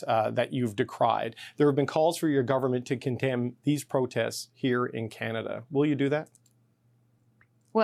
uh, that you've decried. There have been calls for your government to condemn these protests here in Canada. Will you do that?